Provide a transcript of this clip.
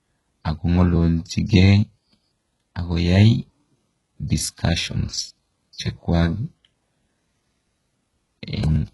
akongalalchiken akoyai discussion chekwak eng